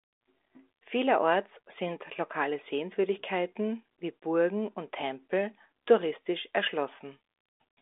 Vielerorts sind lokale Sehenswürdigkeiten wie Burgen und Tempel touristisch erschlossen.